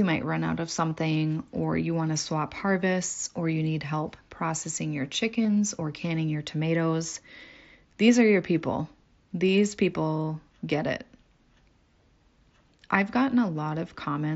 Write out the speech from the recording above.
you might run out of something, or you want to swap harvests, or you need help processing your chickens or canning your tomatoes. These are your people. These people get it. I've gotten a lot of comments